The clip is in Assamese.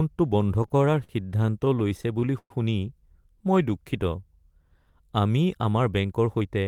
বন্ধ কৰাৰ সিদ্ধান্ত লৈছে বুলি শুনি মই দুঃখিত। আমি আমাৰ বেংকৰ সৈতে